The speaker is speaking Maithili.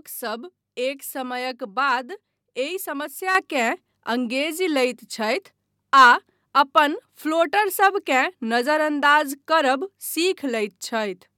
लोकसभ एक समयक बाद एहि समस्याकेँ अंगेजि लैत छथि आ अपन फ्लोटरसभकेँ नजरअन्दाज करब सीख लैत छथि।